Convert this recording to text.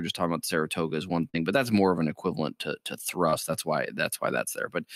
just talking about Saratoga is one thing, but that's more of an equivalent to, to thrust. That's why that's why that's there. But